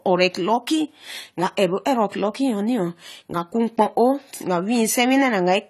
uro clocki nga ɛbo uro clocki nga wii seewiiaa-ra we ga